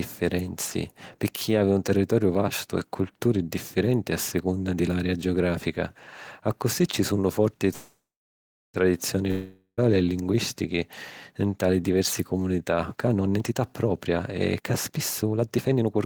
differenzi, picchì havi un territoriu vastu e culturi differenti a secunna di l’area geogràfica. Accussì ci sunnu forti tradizioni e linguìstichi nta li diversi cumunità ca hannu n'identità propia e ca spissu la difènninu cu